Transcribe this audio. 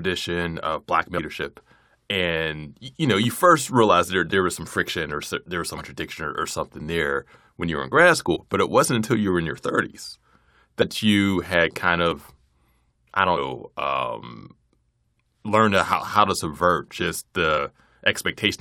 tradition of black male leadership, and you know you first realized there there was some friction or there was some contradiction or, or something there when you were in grad school. But it wasn't until you were in your thirties that you had kind of, I don't know, um, learned how how to subvert just the expectation